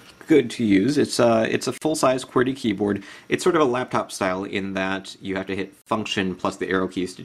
good to use. It's a, it's a full-size QWERTY keyboard. It's sort of a laptop style in that you have to hit function plus the arrow keys to